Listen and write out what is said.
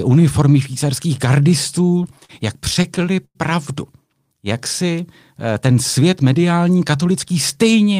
uniformy švýcarských gardistů, jak překly pravdu. Jak si eh, ten svět mediální katolický, stejně